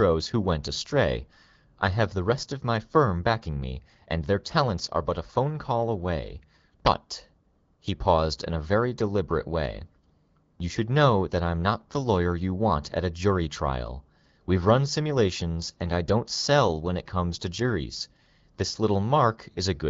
heroes who went astray. I have the rest of my firm backing me, and their talents are but a phone call away. But, he paused in a very deliberate way, you should know that I'm not the lawyer you want at a jury trial. We've run simulations, and I don't sell when it comes to juries. This little mark is a good